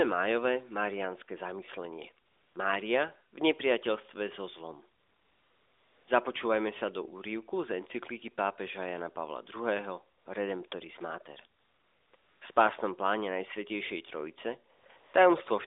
májové mariánske zamyslenie. Mária v nepriateľstve so zlom. Započúvajme sa do úrivku z encykliky pápeža Jana Pavla II. Redemptoris Mater. V spásnom pláne Najsvetejšej Trojice tajomstvo